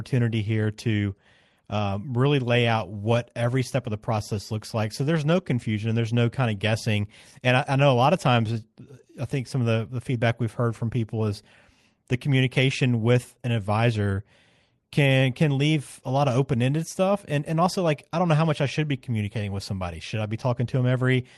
opportunity here to um, really lay out what every step of the process looks like. So there's no confusion, there's no kind of guessing. And I, I know a lot of times, I think some of the, the feedback we've heard from people is the communication with an advisor can can leave a lot of open ended stuff and and also like I don't know how much I should be communicating with somebody. Should I be talking to them every